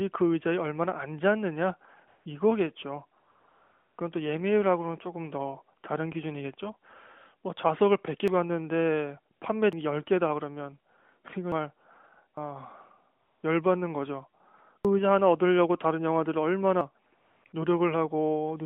그 의자에 얼마나 앉았느냐, 이거겠죠. 그건또 예매율하고는 조금 더 다른 기준이겠죠. 뭐 좌석을 100개 가지고 왔는데 판매된 게 10개다 그러면 이건 정말 아, 열받는 거죠. 그 의자 하나 얻으려고 다른 영화들을 얼마나 노력을 하고